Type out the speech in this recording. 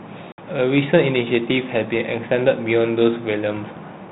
a recent initiative has extended beyond those realms